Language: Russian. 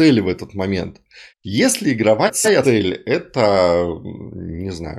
цели в этот момент. Если игровая цель это, не